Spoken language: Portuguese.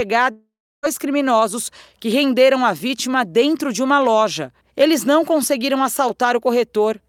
chegada dois criminosos que renderam a vítima dentro de uma loja. Eles não conseguiram assaltar o corretor